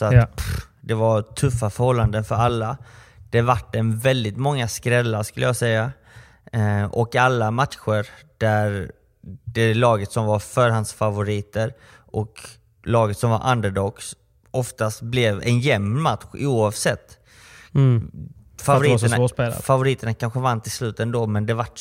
att, ja. pff, det var tuffa förhållanden för alla. Det vart en väldigt många skrällar skulle jag säga. Eh, och alla matcher där det laget som var förhandsfavoriter och laget som var underdogs oftast blev en jämn match oavsett. Mm favoriterna, favoriterna kanske vann till slut ändå, men det vart